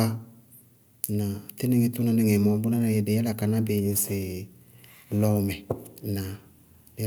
ŋnáa? Tínɩŋɛ tʋnáníŋɛ mɔɔ, bʋná nɩŋɛ dɩí yála ka ná bɩ ŋsɩ lɔɔmɛ, ŋnáa?